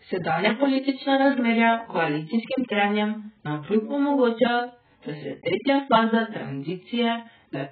Sedanja politična razmerja koalicijskim trenjem navkljub omogočajo, da se tretja faza tranzicije